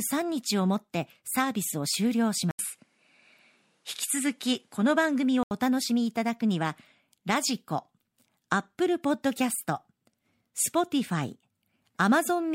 日をもってサービスを終了します。引き続きこの番組をお楽しみいただくには、ラジコ、アップルポッドキャスト、スポティファイ、アマゾン